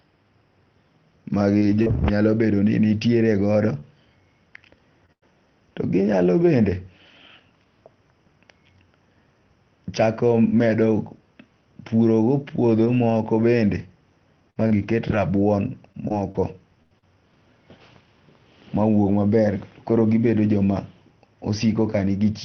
majogo nyalo bedo ni nitiere godo, to ginyalo bende chako medo purogo puodho moko bende magiket rabuon moko mawuog maber to koro gibedo joma osiko kanigi